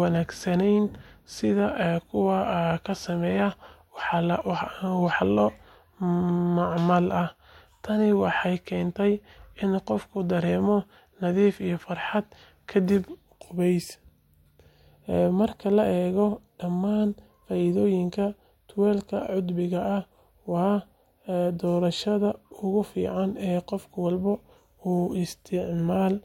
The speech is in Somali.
wanaagsaneyn sida kuwa ka samaysan walxo macmal ah. Tani waxay keentaa in qofku dareemo nadiif iyo farxad kadib qubeys. Marka la eego dhammaan faa’iidooyinkan, tuwaalka cudbiga ah waa doorashada ugu fiican ee qof walba uu isticmaali